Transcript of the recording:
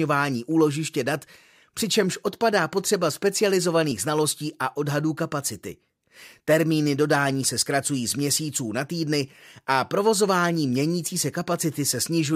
úložiště dat, přičemž odpadá potřeba specializovaných znalostí a odhadů kapacity. Termíny dodání se zkracují z měsíců na týdny a provozování měnící se kapacity se snižuje